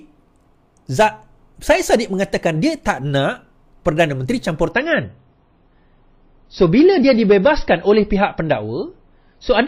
Zah- Syed Saddiq mengatakan dia tak nak Perdana Menteri campur tangan. So bila dia dibebaskan oleh pihak pendakwa, so